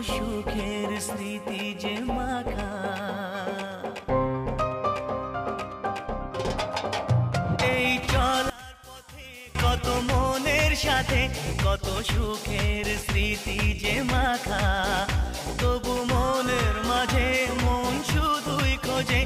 সুখের স্মৃতি যে মাখা এই চলার পথে কত মনের সাথে কত সুখের স্মৃতি যে মাখা